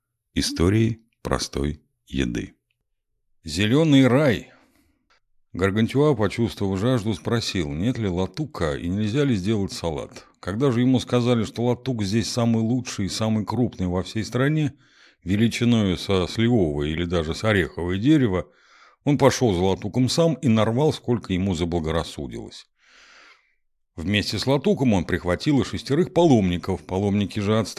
Истории простой еды. Зеленый рай. Гаргантюа, почувствовав жажду, спросил, нет ли латука и нельзя ли сделать салат. Когда же ему сказали, что латук здесь самый лучший и самый крупный во всей стране, величиною со сливового или даже с орехового дерева, он пошел за латуком сам и нарвал, сколько ему заблагорассудилось. Вместе с Латуком он прихватил и шестерых паломников, паломники же от